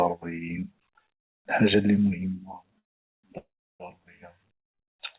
ضروريين الحاجة اللي مهمة وضرورية تقدر تخسر عليها